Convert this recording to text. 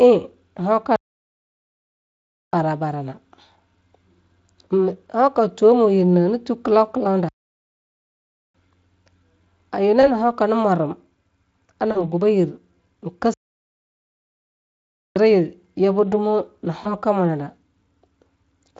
ae hoeka barabara na. m hoeka a tue mu yirne hana tue kilau-kilau da a nye na hoeka hana moren a na kuba yir nae kasika zira nyir yaba dumawe na hoeka, munada